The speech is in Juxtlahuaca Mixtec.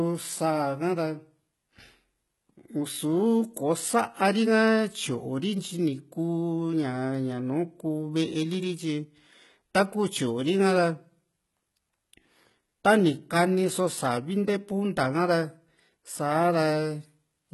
sáa ka´ra u´suu kò´o sa´ri ha tyoo ri ntyini kuu ñaa ña nu´u kuu ve´e liri tyi takuu tyoori ka´ra tani kani soo savi nte punta ka ra sa´ra